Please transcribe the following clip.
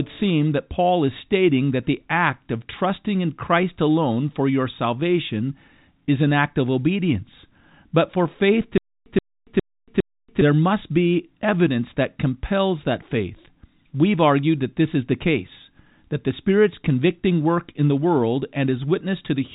would seem that Paul is stating that the act of trusting in Christ alone for your salvation is an act of obedience. But for faith to there must be evidence that compels that faith. We've argued that this is the case, that the Spirit's convicting work in the world and his witness to the